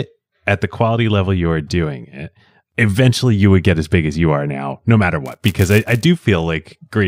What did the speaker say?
at the quality level you are doing it, eventually you would get as big as you are now, no matter what, because I, I do feel like great